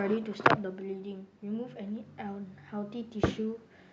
Friday to stop the bleeding remove any unhealthy tissue